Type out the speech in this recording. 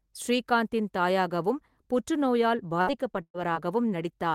ஸ்ரீகாந்தின் தாயாகவும், புற்றுநோயால் பாதிக்கப்பட்டவராகவும் நடித்தார்.